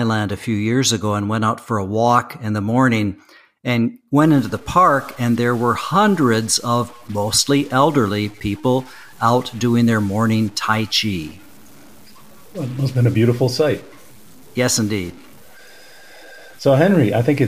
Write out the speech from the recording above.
Thailand a few years ago and went out for a walk in the morning and went into the park, and there were hundreds of mostly elderly people out doing their morning Tai Chi. Well, it must have been a beautiful sight. Yes, indeed. So, Henry, I think